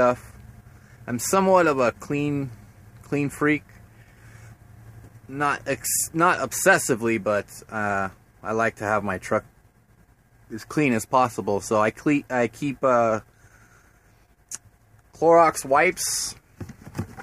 stuff. I'm somewhat of a clean, clean freak. Not, not obsessively, but uh, I like to have my truck as clean as possible. So I, cle- I keep uh, Clorox wipes.